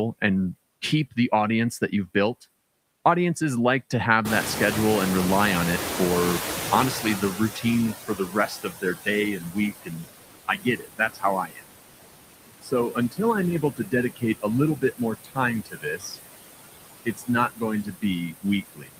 and keep the audience that you've built. Audiences like to have that schedule and rely on it for honestly the routine for the rest of their day and week. And I get it, that's how I am. So until I'm able to dedicate a little bit more time to this, it's not going to be weekly. It'll